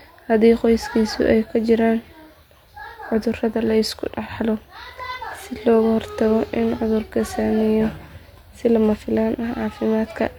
haddii qoyskiisa ay ka jiraan cudurada la iska dhaxlo si looga hortago in cudurku saameeyo si lama filaan ah caafimaadka